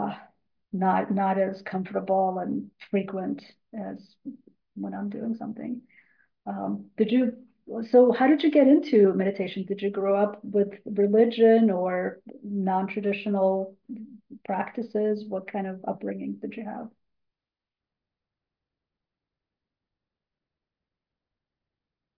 not not as comfortable and frequent as when I'm doing something. Um, did you, so how did you get into meditation? Did you grow up with religion or non-traditional practices? What kind of upbringing did you